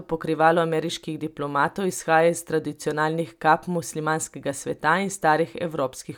pokrivalo ameriških diplomantov izhaja iz tradicionalnih kap muslimanskega sveta in starih evropskih